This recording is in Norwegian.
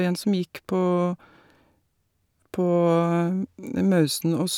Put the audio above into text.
en som gikk på på Mausen og